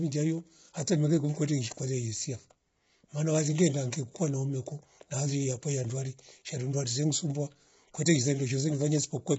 njayo hata mwele kumvokodni insha kweli yuwesisavo manawali nge ndange kuwa na umeku nali yapo yandwali sharundwali zeng sumbua kwete izengu shundo ze ngefanya ispokuwa